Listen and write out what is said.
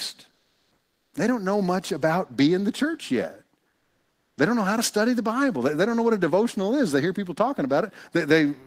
They don't know much about being the church yet. They don't know how to study the Bible. They, don't know what a devotional is. They hear people talking about it. They, they